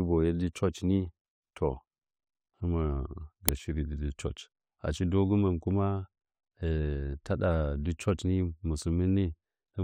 boyen nggi church ni to hɨnə gə shiri gi dzichi a church achi dɨ wogɨməm kuma tada dɨ church ni